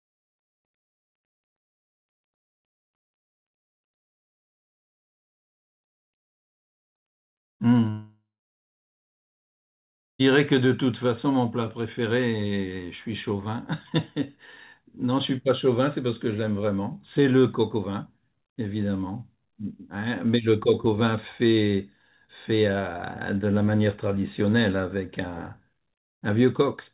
hein. dirais que de toute façon, mon plat préféré, et je suis chauvin. Non, je suis pas chauvin, c'est parce que je l'aime vraiment. C'est le coq au vin, évidemment. Hein, Mais le coq au vin fait, fait à- de la manière traditionnelle avec un, un vieux coq.